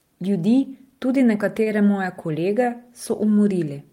Ljudi, tudi nekatere moje kolege, so umorili.